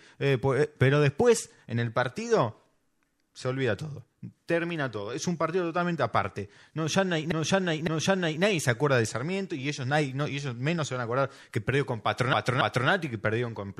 este, pues, pero después, en el partido, se olvida todo. Termina todo. Es un partido totalmente aparte. No, ya nadie, se acuerda de Sarmiento y ellos, nadie, no, y ellos menos se van a acordar que perdió con Patronato y que perdieron con